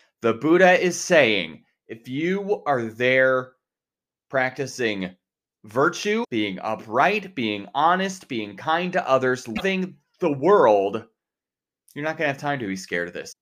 the Buddha is saying if you are there practicing virtue, being upright, being honest, being kind to others, loving the world, you're not going to have time to be scared of this.